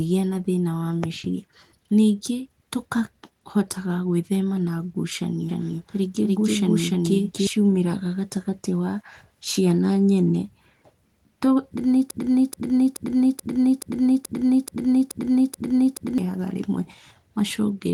na thĩna wa mecirĩa, ningĩ tũkahotaga gwĩthema na ngucanio, ta rĩngĩ ngucanio ingĩ ciumagĩra gatagatĩ ga ciana nyene. Nĩtũgeragie cirehaga rĩmwe macũngĩrĩrio